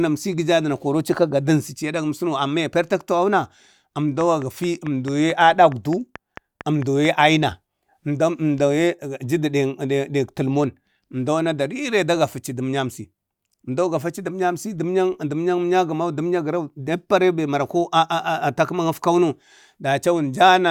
na kori gəjadu əmsina gadansi iyaɗan amma ya partak gayaksak tawauna əmdau a gəfi əmdo ye egdu əmdaye adak ukdu aina, əmdoyo jədu dəng deng talmon. zmdo ana dəri ne dagafa ci dəmuyamsi, emdogafaci dumyamsi dəmnya yagəmau damya gaəran irenbe marakwau. Aaa takəməŋ akfeuno dachi awunjana